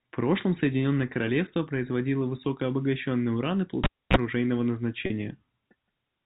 В прошлом Соединенное Королевство производило высокообогащенный уран и плутоний оружейного назначения.